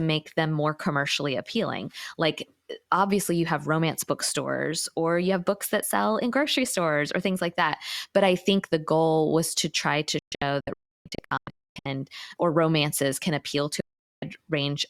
make them more commercially appealing. Like obviously you have romance bookstores or you have books that sell in grocery stores or things like that but i think the goal was to try to show that romantic comedies can or romances can appeal to wide range